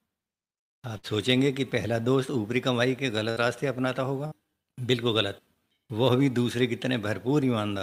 आप सोचेंगे कि पहला दोस्त ऊपरी कमाई के गलत रास्ते अपनाता होगा बिल्कुल गलत वह भी दूसरे की तरह भरपूर ईमानदार